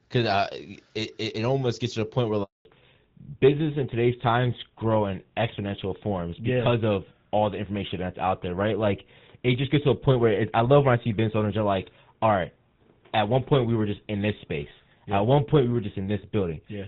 because uh, it, it almost gets to the point where like business in today's times grow in exponential forms because yeah. of all the information that's out there, right? Like it just gets to a point where it's. I love when I see business owners are like, all right, at one point we were just in this space. Yeah. At one point we were just in this building. Yeah.